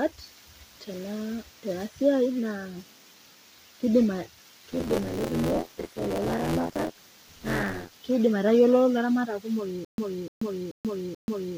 tena siai na kidim ailepunye esiai olaramatak na kidim aitayiolo laramatak kumok